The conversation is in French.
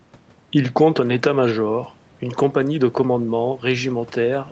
Il compte un état-major, une compagnie de commandement régimentaire